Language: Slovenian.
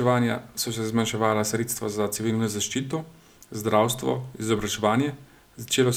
varčevanja so se zmanjševala sredstva za civilno zaščito, zdravstvo, izobraževanje, začelo